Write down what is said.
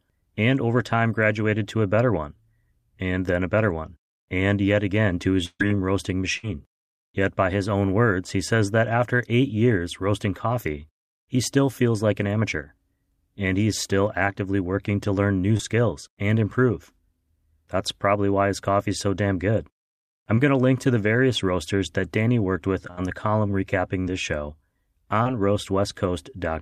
and over time graduated to a better one, and then a better one, and yet again to his dream roasting machine. Yet, by his own words, he says that after eight years roasting coffee, he still feels like an amateur, and he is still actively working to learn new skills and improve. That's probably why his coffee is so damn good. I'm going to link to the various roasters that Danny worked with on the column recapping this show on roastwestcoast.com,